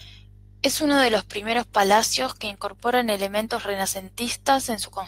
Es uno de los primeros palacios que incorporan elementos renacentistas en su